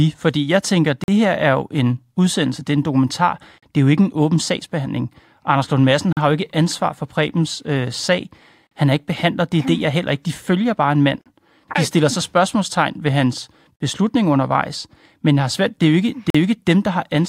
vi? Fordi jeg tænker, det her er jo en udsendelse, det er en dokumentar, det er jo ikke en åben sagsbehandling. Anders Lund Madsen har jo ikke ansvar for Prebens øh, sag. Han er ikke behandler det idéer ja. heller ikke. De følger bare en mand. De stiller så spørgsmålstegn ved hans beslutning undervejs, men har svært, det, er jo ikke, det er jo ikke dem, der har